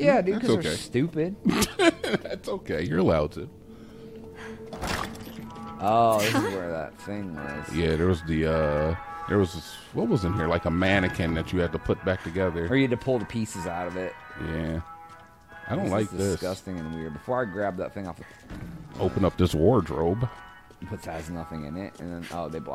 Yeah, dude, because okay. they're stupid. That's okay. You're allowed to. Oh, this is where that thing was. Yeah, there was the uh, there was this, what was in here like a mannequin that you had to put back together, or you had to pull the pieces out of it. Yeah. I don't this like this. Disgusting and weird. Before I grab that thing off the open up this wardrobe. But that has nothing in it, and then oh, they